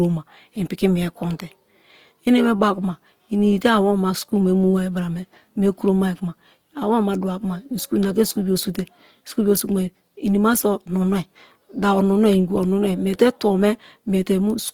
kroma i piki mie konte eneme ba-a kuma idikite awomema mie school niuware bra mie kromai kuma awome ma dua kuma i ina ke school bio sute inima so nunue dabo numie ingibo mune miete tubome miete mu school